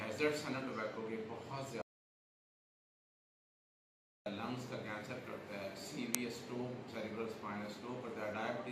hazards हैं ना tobacco के बहुत ज़्यादा है लंग्स का कैंसर करता है B stroke cerebral spinal stroke करता है डायबिटीज़